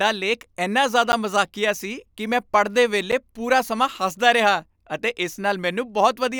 ਲੇਖ ਇੰਨਾ ਜ਼ਿਆਦਾ ਮਜ਼ਾਕੀਆ ਸੀ ਕਿ ਮੈਂ ਪੜ੍ਹਦੇ ਵੇਲੇ ਪੂਰਾ ਸਮਾਂ ਹੱਸਦਾ ਰਿਹਾ ਅਤੇ ਇਸ ਨਾਲ ਮੈਨੂੰ ਬਹੁਤ ਵਧੀਆ